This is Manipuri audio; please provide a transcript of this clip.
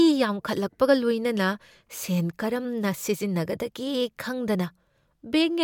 ꯌꯥꯝꯈꯠꯂꯛꯄꯒ ꯂꯣꯏꯅꯅ ꯁꯦꯟ ꯀꯔꯝꯅ ꯁꯤꯖꯤꯟꯅꯒꯗꯒꯦ ꯈꯪꯗꯅ ꯕꯦꯡꯛ